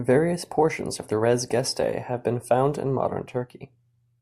Various portions of the "Res Gestae" have been found in modern Turkey.